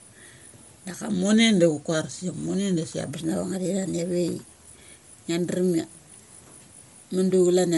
Daka mone da cha kuarasia mone da sik ambes na vanga there tha nia ve ngia drum ia mudu chalan